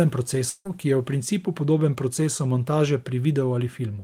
procesu, ki je v principu podoben procesu montaže pri videu ali filmu.